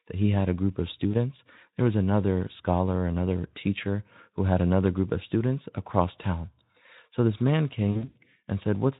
That he had a group of students, there was another scholar, another teacher who had another group of students across town. So this man came and said, What's